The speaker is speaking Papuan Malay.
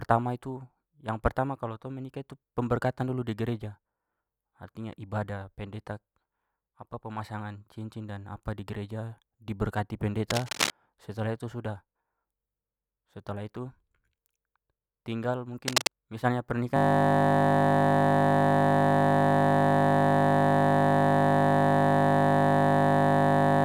Pertama itu- yang pertama kalau tong menikah itu pemberkatan dulu di gereja. Artinya ibadah, pendeta pemasangan cincin dan apa di gereja diberkati pendeta. Setelah itu sudah. Setelah itu tinggal mungkin- misalnya pernikahan